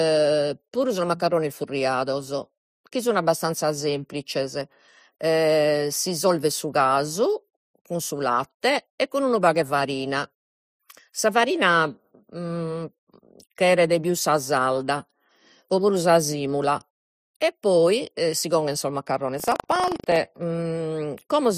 puru sos maccarrones furriados, chi sun abbastanza semplices e s'isorvet su casu cun su latte, e cun unu pagu 'e farina, sa farina cheret pius sa sarda o puru sa simula, e poi si coghen sos maccarrones a parte como